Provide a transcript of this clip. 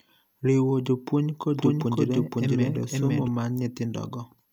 riwo jopuonj kod jopuonjre e medo somo mar nyithindo go